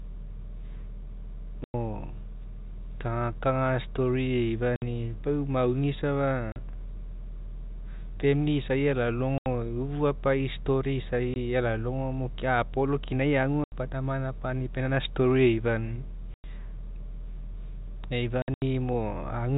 mo kagakaga story eifani'i pau mauni safa famili isai alalogo apanstory isa alalogo mo a'apolo kinai agu father man apa'ani penia gaina story eifania eifani'i mo agu